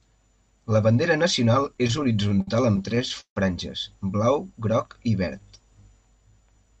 La bandera nacional és horitzontal amb tres franges, blau, groc i verd.